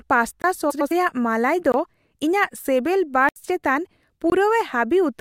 pasta ᱥᱚᱥ ᱨᱮᱭᱟᱜ ᱢᱟᱞᱟᱭ ᱫᱚ ᱤᱧᱟᱹᱜ ᱥᱮᱵᱮᱞ ᱵᱟᱰᱥ ᱪᱮᱛᱟᱱ ᱯᱩᱨᱟᱹᱣᱮ ᱦᱟᱵᱤ